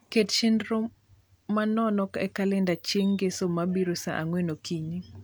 ket chenro manono e kalenda chieng ngeso mabiro saa angwen okinyi